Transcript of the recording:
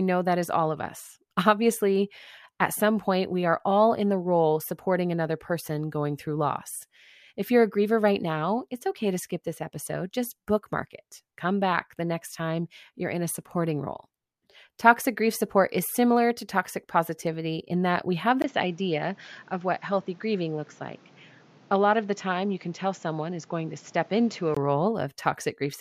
know that is all of us. Obviously, at some point, we are all in the role supporting another person going through loss. If you're a griever right now, it's okay to skip this episode. Just bookmark it. Come back the next time you're in a supporting role. Toxic grief support is similar to toxic positivity in that we have this idea of what healthy grieving looks like. A lot of the time, you can tell someone is going to step into a role of toxic grief